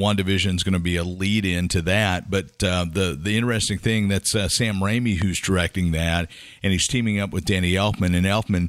WandaVision is going to be a lead in to that. But uh, the the interesting thing that's uh, Sam Raimi who's directing that, and he's teaming up with Danny Elfman. And Elfman